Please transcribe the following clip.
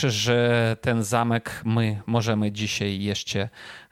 że ten zamek my możemy dzisiaj jeszcze